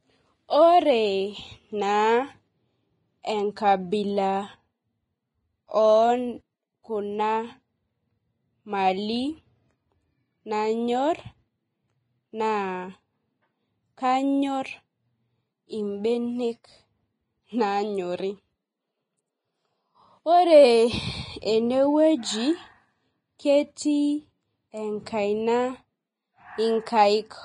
Ore na enkabila okuna mali nanyor na kanyor imbenek nanyori ore enewueji ketii inkaik